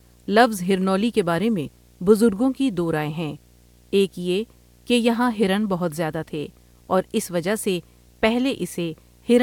لفظ ہرنولی کے بارے میں بزگوں کی دو رائے ہیں ایک یہ کہ یہاں ہرن بہت زیادہ تھے اور اس وجہ سے پہلے اسے ہرن